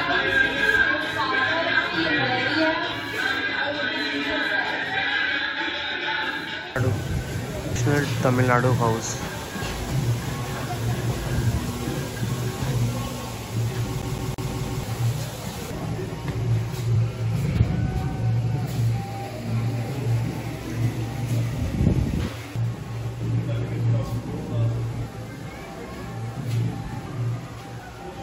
Tamil Nadu house